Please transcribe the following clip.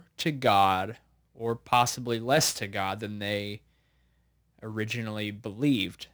to God or possibly less to God than they originally believed.